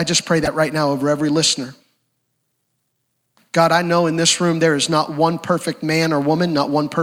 I just pray that right now over every listener. God, I know in this room there is not one perfect man or woman, not one